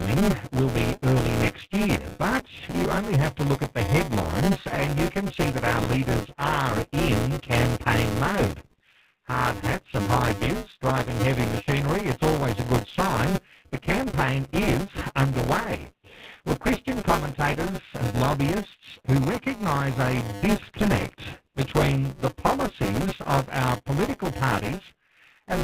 will be early next year, but you only have to look at the headlines and you can see that our leaders are in campaign mode hard hats and high vis, driving heavy machinery, it's always a good sign. The campaign is underway. Well, Christian commentators and lobbyists who recognise a disconnect between the policies of our political parties and